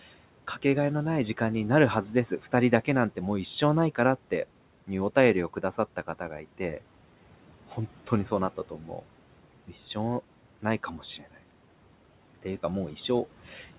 かけがえのない時間になるはずです2人だけなんてもう一生ないからっていうお便りをくださった方がいて本当にそうなったと思う一生ないかもしれないっていうかもう一生